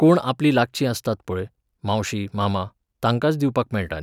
कोण आपलीं लागचीं आसतात पळय, मावशी मामा, तांकांच दिवपाक मेळटा